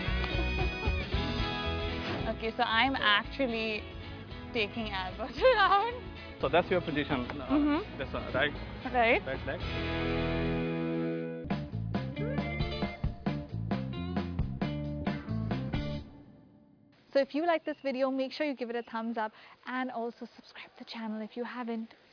Oh, okay, so I'm actually taking Albert around. So that's your position. Uh, mm -hmm. right? Right. Right leg. So if you like this video, make sure you give it a thumbs up and also subscribe to the channel if you haven't.